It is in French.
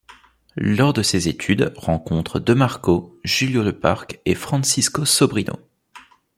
Lors de ses études, rencontre Demarco, Julio Le Parc et Francisco Sobrino.